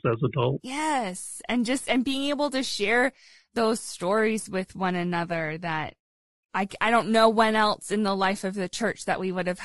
as adults. Yes, and just and being able to share those stories with one another that I, I don't know when else in the life of the church that we would have